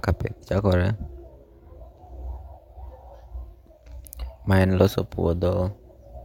kaka pith chakore. Ma en loso puodho,